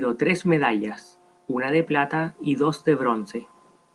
tres medallas, una de plata y dos de bronce.